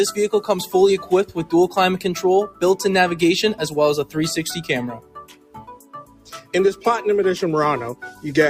this vehicle comes fully equipped with dual climate control, built-in navigation, as well as a 360 camera. In this Platinum Edition Murano, you get